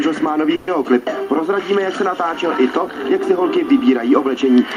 Angels má nový videoklip. Prozradíme, jak se natáčel i to, jak si holky vybírají oblečení.